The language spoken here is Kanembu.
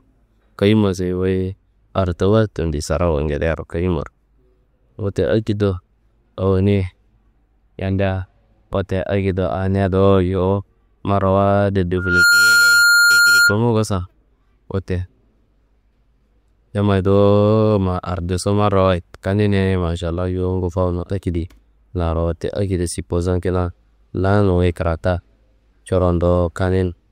kayimma soyi wuyi artawuwa tendiyi sarawuwo angedearo kayimmaro. Wote akedo awone yandea wote akedo ania dowo yuwu marawayido developema gowuno. Developema gosa, wote yammayi dowo ma ardiso marawayid kaniyaye Mašallawu yuwu gufawuno akedi larro wote akedi sipozon kina. Laan wuyi kiraka coron dowo kani n